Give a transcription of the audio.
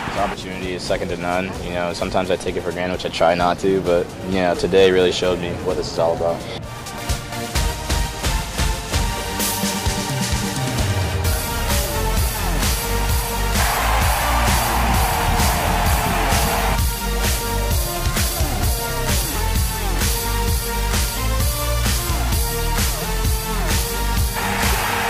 opportunity is second to none. You know, sometimes I take it for granted, which I try not to, but you know, today really showed me what this is all about.